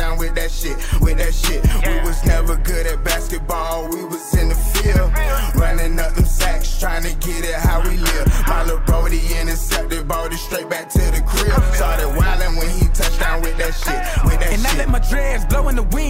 intercepted, brought it straight back to the crib. Started wildin' when he touched down with that shit. With that and shit. I let my dreads blow in the